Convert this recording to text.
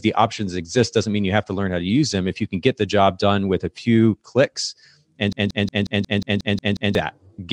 the options exist doesn't mean you have to learn how to use them if you can get the job done with a few clicks and that